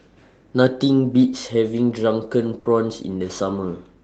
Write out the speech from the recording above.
Nothing Beats having Drunken Prawns in The Summer